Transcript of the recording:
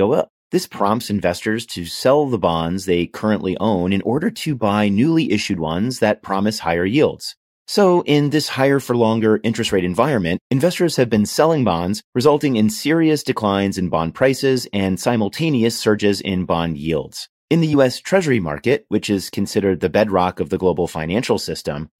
go up. This prompts investors to sell the bonds they currently own in order to buy newly issued ones that promise higher yields. So, in this higher for longer interest rate environment, investors have been selling bonds, resulting in serious declines in bond prices and simultaneous surges in bond yields. In the US Treasury market, which is considered the bedrock of the global financial system,